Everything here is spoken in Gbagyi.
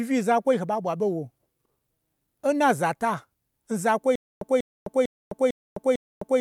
uyi-i n zakwoi, ho ɓa ɓwa ɓo n wo. Nnazata, n zakwoi sharayin,